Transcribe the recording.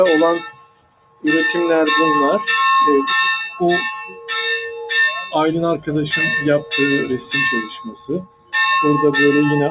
olan üretimler bunlar. Evet, bu Aylin arkadaşım yaptığı resim çalışması. Burada böyle yine